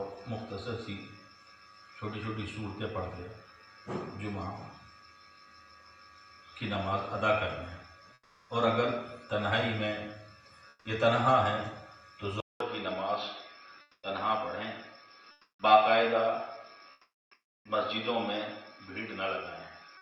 مختصر سی چھوٹی چھوٹی صورتیں پڑھ کے جمعہ کی نماز ادا کرنا ہے اور اگر تنہائی میں یہ تنہا ہے تو ظہر کی نماز تنہا پڑھیں باقاعدہ مسجدوں میں بھیڑ نہ لگائیں